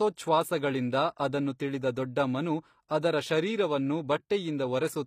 ಶ್ವಾಸೋಚ್ಛ್ವಾಸಗಳಿಂದ ಅದನ್ನು ತಿಳಿದ ದೊಡ್ಡಮ್ಮನು ಅದರ ಶರೀರವನ್ನು ಬಟ್ಟೆಯಿಂದ ಒರೆಸುತ್ತ